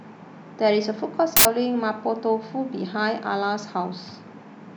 there is a food court selling Mapo Tofu behind Arla's house